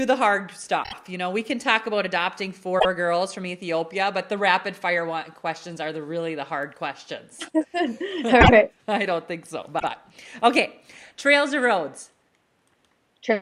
the hard stuff. You know, we can talk about adopting four girls from Ethiopia, but the rapid fire questions are the really the hard questions. All right. I don't think so, but okay. Trails or roads?